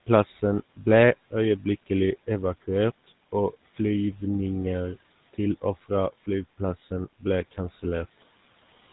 Flyplassen ble øyeblikkelig evakuert, og flyvninger til og fra flyplassen ble kansellert.